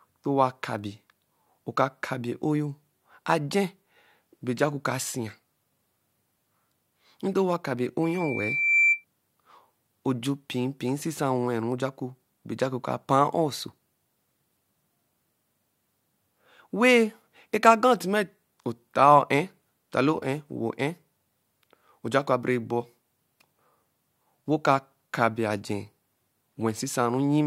Ntɛ owa kabi, ɔka kabi e-o yo a-je bɛ ojaku kasia. Wɛ ntɔ owa kabi e-o ayɔ wɛ-ɛ. wɛ oju mpimpi nsisa oweru ojaku wɛ ojaku ka pa a-oso. Wɛ eka gwa tɛmɛ ɔtaa o-e, etale o-e. ewo o-e, ojaku abere bor wɛ ɔka kabi akɛ. wɛ nsisa ru nyimɛɛ